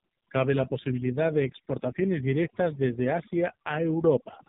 Cabe la posibilidad de exportaciones directas desde Asia a Europa.